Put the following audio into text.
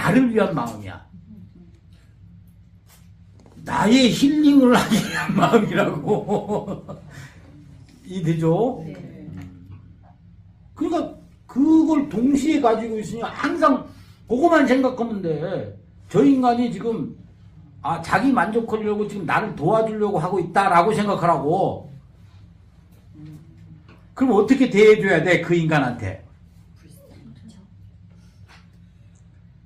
나를 위한 마음이야 나의 힐링을 하기 위한 마음이라고 이해되죠? 네. 그러니까 그걸 동시에 가지고 있으니 항상 그것만 생각하면 돼. 저 인간이 지금 아 자기 만족하려고 지금 나를 도와주려고 하고 있다라고 생각하라고. 그럼 어떻게 대해줘야 돼? 그 인간한테.